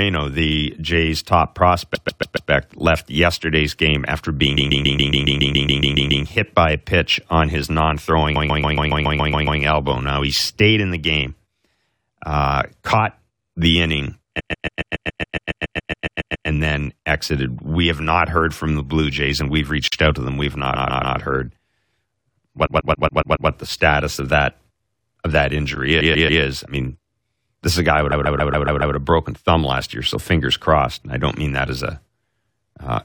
Moreno, the Jays' top prospect, left yesterday's game after being hit by a pitch on his non throwing elbow. Now, he stayed in the game, uh, caught the inning, and then exited. We have not heard from the Blue Jays, and we've reached out to them. We've not heard what the status of that of that injury is. I mean, this is a guy with a broken thumb last year, so fingers crossed. And I don't mean that as a uh,